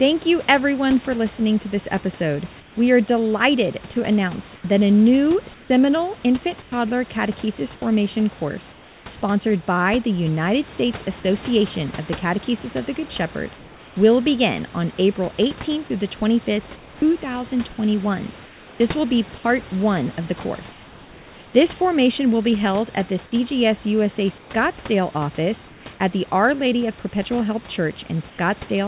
Thank you, everyone, for listening to this episode. We are delighted to announce that a new seminal infant toddler catechesis formation course, sponsored by the United States Association of the Catechesis of the Good Shepherd, will begin on April 18th through the 25th, 2021. This will be part one of the course. This formation will be held at the CGS USA Scottsdale office at the Our Lady of Perpetual Help Church in Scottsdale,